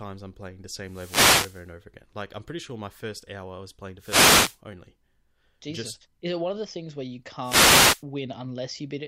times I'm playing the same level over and over again. Like I'm pretty sure my first hour I was playing the first level only. Jesus, Just, is it one of the things where you can't win unless you beat it